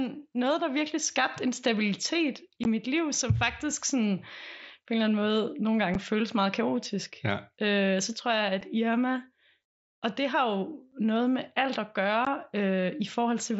en, noget, der virkelig skabte en stabilitet i mit liv, som faktisk sådan på en eller anden måde nogle gange føles meget kaotisk. Ja. Øh, så tror jeg, at Irma, og det har jo noget med alt at gøre øh, i forhold til,